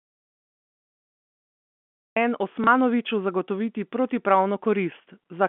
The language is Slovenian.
namen Osmanoviću zagotoviti protipravno korist: